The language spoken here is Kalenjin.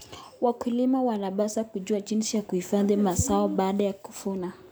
Wakulima wanapaswa kujua jinsi ya kuhifadhi mazao baada ya kuvuna.